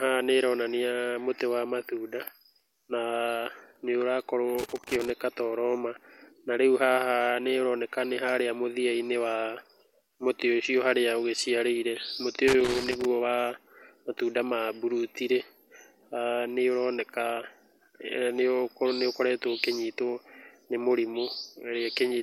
haha nĩ ĩronania mũtĩ wa matunda na nĩ ũrakorwo ũkĩoneka ta ũroma. Na rĩu haha nĩ ũroneka nĩ ta harĩa mũthiainĩ wa mũtĩ ũcio harĩa ũgĩciarĩire. Mũtĩ ũyũ nĩguo wa matunda ma mburuti rĩ nĩ ũroneka nĩ ũkoretwo ũkĩnyitwo nĩ mũrimũ ĩrĩa ĩkĩnyita